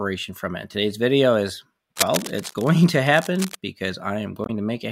inspiration from it. And today's video is called It's Going to Happen because I am going to make it